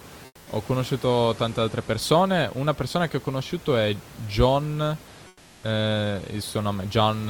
Ho conosciuto tante altre persone. Una persona che ho conosciuto è John, eh, il suo nome è John